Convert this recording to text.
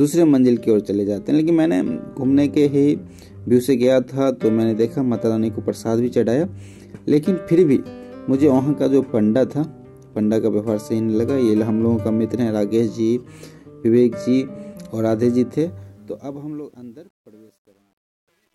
दूसरे मंजिल की ओर चले जाते हैं लेकिन मैंने घूमने के ही भी उसे गया था तो मैंने देखा माता रानी को प्रसाद भी चढ़ाया लेकिन फिर भी मुझे वहाँ का जो पंडा था पंडा का व्यवहार सही नहीं लगा ये हम लोगों का मित्र हैं राकेश जी विवेक जी और राधे जी थे तो अब हम लोग अंदर प्रवेश करेंगे कैमरा